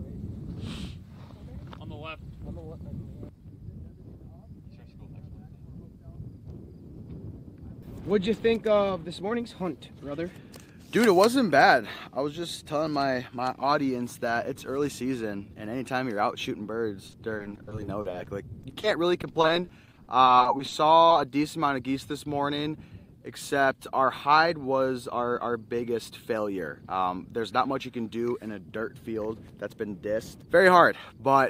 On the left. On the left. What'd you think of this morning's hunt, brother? Dude, it wasn't bad. I was just telling my, my audience that it's early season and anytime you're out shooting birds during early Nodak, like you can't really complain. Uh, we saw a decent amount of geese this morning, except our hide was our, our biggest failure. Um, there's not much you can do in a dirt field that's been disked. Very hard, but